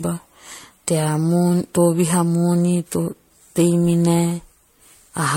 aba. tea mo tovihi a moni to tei minae.